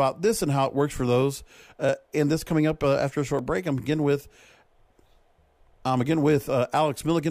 about this and how it works for those. Uh, and this coming up uh, after a short break. I'm again with I'm again with uh, Alex Milligan,